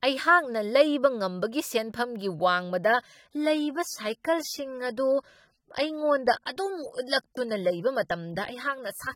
ꯑꯩꯍꯥꯛꯅ ꯂꯩꯕ ꯉꯝꯕꯒꯤ ꯁꯦꯟꯐꯝꯒꯤ ꯋꯥꯡꯃꯗ ꯂꯩꯕ ꯁꯥꯏꯀꯜꯁꯤꯡ ꯑꯗꯨ ꯑꯩꯉꯣꯟꯗ ꯑꯗꯨꯝ ꯎꯠꯂꯛꯇꯨꯅ ꯂꯩꯕ ꯃꯇꯝꯗ ꯑꯩꯍꯥꯛꯅ